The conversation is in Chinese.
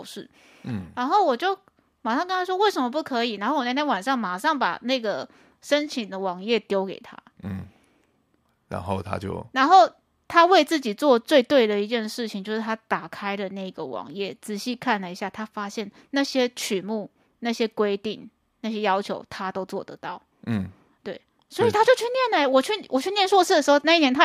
士，嗯，然后我就。马上跟他说为什么不可以，然后我那天晚上马上把那个申请的网页丢给他。嗯，然后他就，然后他为自己做最对的一件事情，就是他打开了那个网页，仔细看了一下，他发现那些曲目、那些规定、那些要求，他都做得到。嗯，对，所以他就去念了。我去，我去念硕士的时候，那一年他